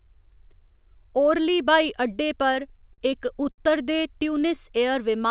orally ब्हाई अड्डे पर इक उतरदे ट्यूनिस एयर विमान